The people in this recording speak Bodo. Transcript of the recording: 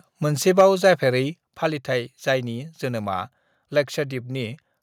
मोनसेबाव जाफेरै फालिथाइ जायनि जोनोमा लक्षद्वीपनि